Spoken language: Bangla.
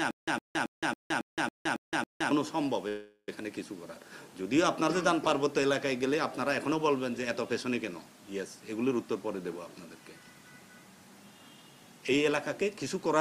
এখনও সম্ভব এখানে কিছু করার যদিও আপনারা যে দান পার্বত্য এলাকায় গেলে আপনারা এখনও বলবেন যে এত পেছনে কেন ইয়েস এগুলির উত্তর পরে দেব আপনাদেরকে এই এলাকাকে কিছু করার